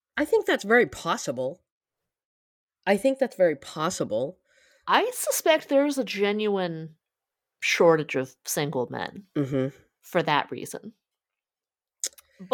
I think that's very possible. I think that's very possible. I suspect there's a genuine shortage of single men mm-hmm. for that reason